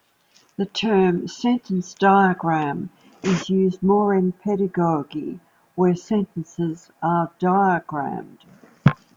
The term "sentence diagram" is used more in pedagogy, where sentences are "diagrammed".